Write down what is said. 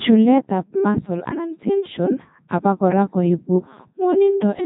chulet ab muscle anan tension abakora koibu ngwonindo en